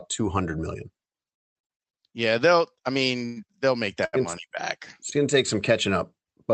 200 million. Yeah, they'll. I mean, they'll make that it's, money back. It's gonna take some catching up,